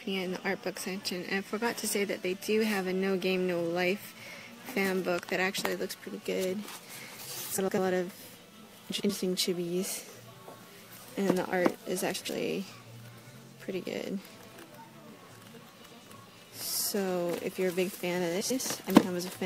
in the art book section. And I forgot to say that they do have a No Game No Life fan book that actually looks pretty good. It's got a lot of interesting chibis, and the art is actually pretty good. So if you're a big fan of this, I mean I was a